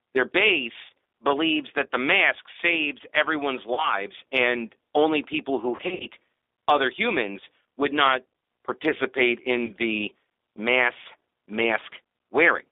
Their base believes that the mask saves everyone's lives and only people who hate other humans would not participate in the mass mask wearing.